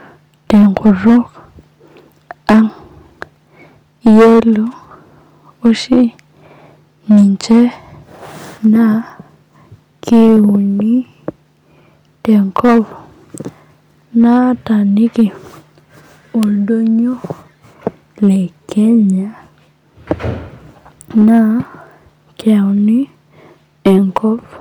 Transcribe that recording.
te nkutuk ang'. Iyiolo oshi ninche naa keuoni te nkop nataaaniki oldonyo lee Kenya naa keyauni enkop